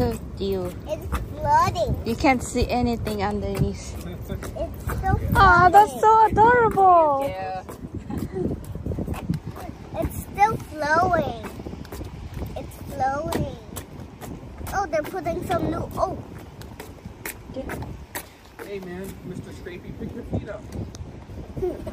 you. It's flooding. You can't see anything underneath. it's so Ah, that's so adorable. Yeah. it's still flowing. It's flowing. Oh, they're putting some new Oh, Hey man, Mr. Scrapey, pick your feet up.